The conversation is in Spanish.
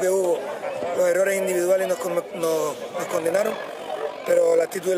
que hubo, los errores individuales nos, condenaron, pero la actitud del